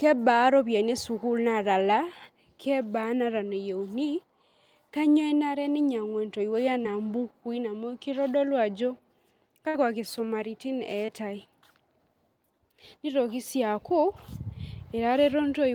kebaa ropiyani esukul natalaa kebaa nayiauni kanyio enarebnainyangu entoiwoi ana mbukui amu kitadolu ajo kakwa kisumaritin eetae nitoki sii aku etareto ntoiwuo